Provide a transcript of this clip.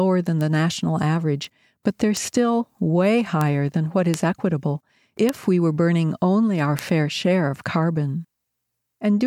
lower than the national average, but they're still way higher than what is equitable if we were burning only our fair share of carbon. And